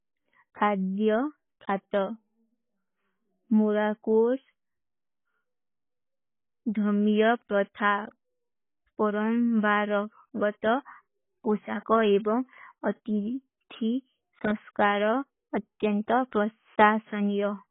ଖାଦ୍ଯଃ ଖାତଃ। ମୁରାକୂର୍ଷ ଧମିଯା ପ୍ରଥାଃ ପରଂବାରଗଵତ ପୁଶାକ ଏଵଂ ଅତିଧୀ ସଂସ୍କାର ଅତ୍ଯଂତ ପ୍ରଶାସନ୍ଯ।